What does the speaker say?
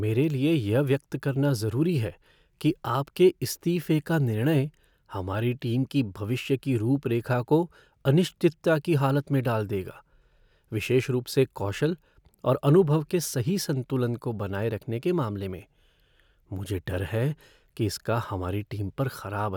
मेरे लिए यह व्यक्त करना जरूरी है कि आपके इस्तीफे का निर्णय हमारी टीम की भविष्य की रूप रेखा को अनिश्चितता की हालत में डाल देगा, विशेष रूप से कौशल और अनुभव के सही संतुलन को बनाए रखने के मामले में। मुझे डर है कि इसका हमारी टीम पर खराब